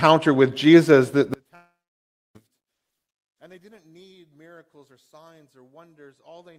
encounter with Jesus, the, the town believed and they didn't need miracles or signs or wonders. All they needed